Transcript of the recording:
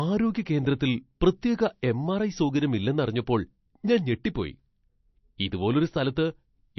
ആരോഗ്യ കേന്ദ്രത്തിൽ പ്രത്യേക എം.ആർ.ഐ, സൗകര്യം ഇല്ലെന്നറിഞ്ഞപ്പോൾ ഞാൻ ഞെട്ടിപ്പോയി. ഇതുപോലൊരു സ്ഥലത്ത്